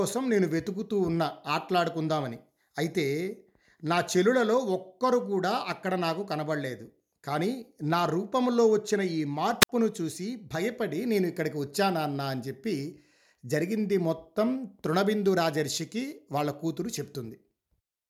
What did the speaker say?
కోసం నేను వెతుకుతూ ఉన్నా ఆట్లాడుకుందామని అయితే నా చెలులలో ఒక్కరు కూడా అక్కడ నాకు కనబడలేదు కానీ నా రూపంలో వచ్చిన ఈ మార్పును చూసి భయపడి నేను ఇక్కడికి వచ్చానన్నా అని చెప్పి జరిగింది మొత్తం తృణబిందు రాజర్షికి వాళ్ళ కూతురు చెప్తుంది